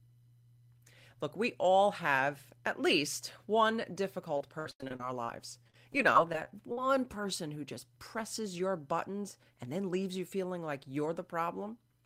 Look, we all have at least one difficult person in our lives. You know, that one person who just presses your buttons and then leaves you feeling like you're the problem.